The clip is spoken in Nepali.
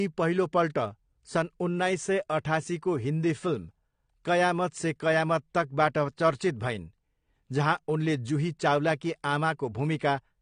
पहिलोपल्ट सन् उन्नाइस सय अठासीको हिन्दी फिल्म कयामत से कयामत तकबाट चर्चित भइन् जहाँ उनले जुही चावलाकी आमाको भूमिका